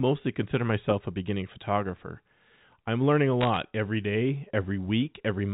mostly consider myself a beginning photographer. I'm learning a lot every day, every week, every